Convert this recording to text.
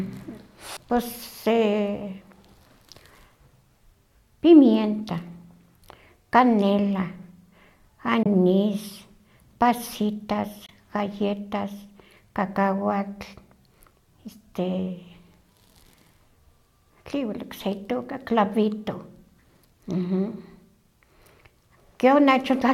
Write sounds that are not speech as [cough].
pos se, pimienta, canela, aníz, pasitas, galletas, kakahuatl, este tlen igual okse itoka clavito, [hesitation] kion